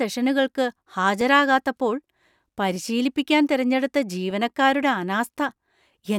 സെഷനുകൾക്ക് ഹാജരാകാത്തപ്പോൾ പരിശീലിപ്പിക്കാന്‍ തിരഞ്ഞെടുത്ത ജീവനക്കാരുടെ അനാസ്ഥ